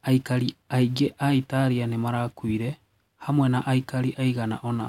Aikari aingĩ aItalia nĩmarakuire, hamwe na aikari aigana ona